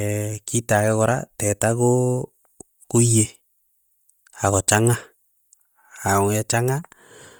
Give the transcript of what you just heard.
kita ake kora, teta koo koiei akochanga, ako yechanga